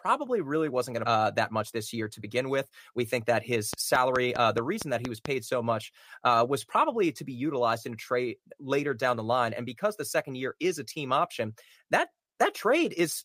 probably really wasn't going uh, that much this year to begin with. We think that his salary, uh, the reason that he was paid so much, uh, was probably to be utilized in a trade later down the line. And because the second year is a team option, that that trade is